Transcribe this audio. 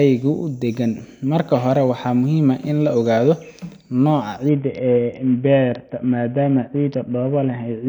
iyo deegaanka. Marka hore, waxaa muhiim ah in la ogaado nooca ciidda ee beerta, maadaama ciidda dhoobo leh iyo